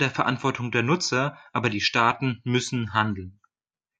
der Verantwortung der Nutzer, aber die Staaten müssen handeln.